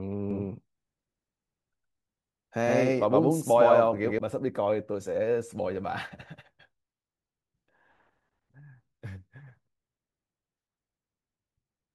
Hay, bà muốn spoil không? Kiểu bà sắp đi coi tôi sẽ spoil cho bà.